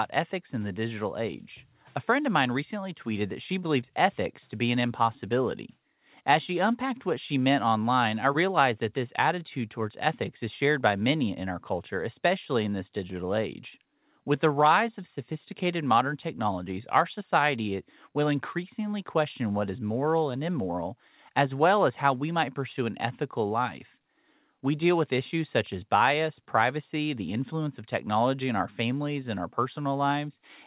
ethics in the digital age. A friend of mine recently tweeted that she believes ethics to be an impossibility. As she unpacked what she meant online, I realized that this attitude towards ethics is shared by many in our culture, especially in this digital age. With the rise of sophisticated modern technologies, our society will increasingly question what is moral and immoral, as well as how we might pursue an ethical life. We deal with issues such as bias, privacy, the influence of technology in our families and our personal lives,